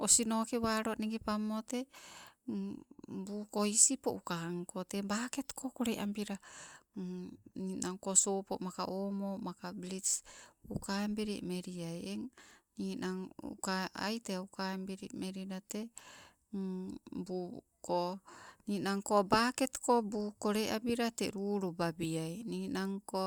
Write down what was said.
osinoke walo nigipammo te buu ko isipo uka angko te baket kole abila ninang ko sopo maka ommo maka blits uka abili meliai eng ni nangko uka ai te uka abili melila te buu ko nii nangko baket ko buu kole abila lulupabiai. Ninangko,